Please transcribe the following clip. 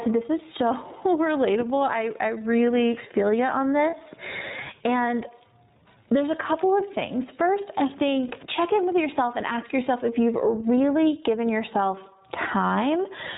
say this is so relatable. I, I really feel you on this. And there's a couple of things. First, I think check in with yourself and ask yourself if you've really given yourself time